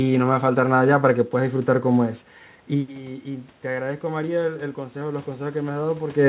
y no me va a faltar nada ya para que puedas disfrutar como es. Y, y- y te agradezco, María, el, el consejo, los consejos que me has dado porque